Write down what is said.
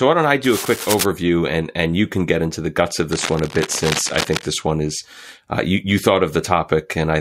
why don't I do a quick overview and and you can get into the guts of this one a bit since I think this one is uh, you you thought of the topic and I